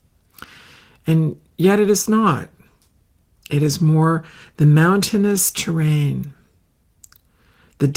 And yet it is not. It is more the mountainous terrain, the